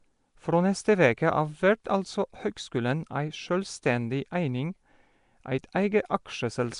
Frå neste veke av vert altså høgskulen ei sjølvstendig eining, eit eige aksjeselskap